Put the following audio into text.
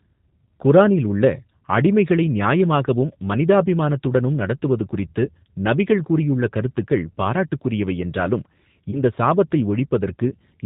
குரானில் உள்ள அடிமைகளை நியாயமாகவும், மனிதாபிமானத்துடனும் நடத்துவது குறித்து நபிகள் கூறியுள்ள கருத்துக்கள் பாராட்டுக்குரியவை என்றாலும், இந்த சாபத்தை ஒழிப்பதற்கு